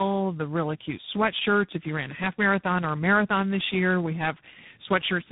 the really cute sweatshirts. If you ran a half marathon or a marathon this year, we have sweatshirts